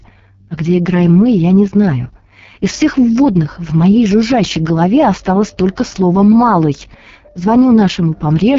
А где играем мы, я не знаю. Из всех вводных в моей жужжащей голове осталось только слово «малый». Звоню нашему помрежу,